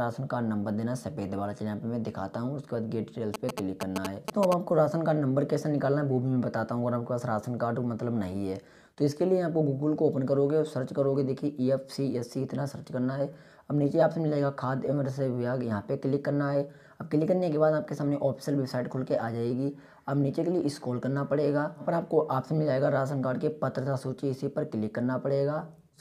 ration card number देना है सफ़ेद वाला चलिए यहाँ पर मैं दिखाता हूँ उसके बाद गेट डिटेल्स पे क्लिक करना है तो अब आपको राशन कार्ड नंबर कैसे निकालना है वो भी मैं बताता हूँ अगर आपके पास राशन कार्ड मतलब नहीं है तो इसके लिए आपको गूगल को ओपन करोगे और सर्च करोगे देखिए ई एफ सी एस सी इतना सर्च करना है अब नीचे आपसे मिल जाएगा खाद्य एवं रसोई विभाग यहाँ पे क्लिक करना है अब क्लिक करने के बाद आपके सामने ऑफिशियल वेबसाइट खुल के आ जाएगी अब नीचे के लिए स्क्रॉल करना पड़ेगा और आपको ऑप्शन मिल जाएगा राशन कार्ड के पात्रता सूची इसी पर क्लिक करना पड़ेगा